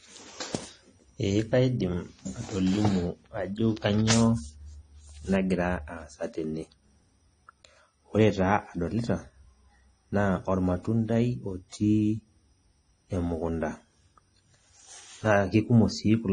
Ee kaidim atolimu ajo kanyioo nagira aasa tene. Ore taa adolita, naa ormatuntai otii emukunda, na kekumok sii kulo